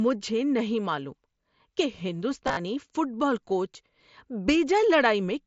مجھے نہیں معلوم کہ ہندوستانی فٹ بال کوچ بیجا لڑائی میں